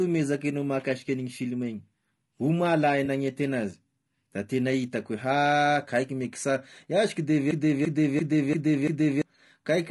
moa i zakainao mahakasika agn'igny filma igny, omaly ah e nanenty an'azy da tena hitako hoe ah, kaiky me ko sara, iahy sh ko de everiko kaike